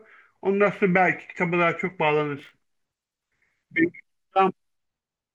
Ondan sonra belki kitaba daha çok bağlanırsın. Bir- tam